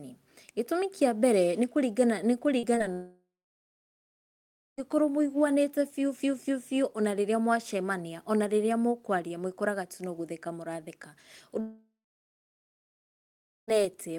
Gĩtũmi kĩa mbere nĩ kũringana, nĩ kũringana Mũngĩkorwo mũiguanĩte biu, biu, biu, biu, ona rĩrĩa mwacemania, ona rĩrĩa mwĩkwaria mwĩkoraga tu nogũtheka mũratheka. Ũndũ mũkenete